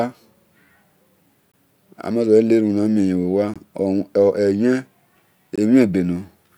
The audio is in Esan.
wa eyin emhiebenor